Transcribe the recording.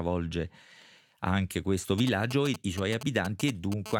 travolge anche questo villaggio e i suoi abitanti e dunque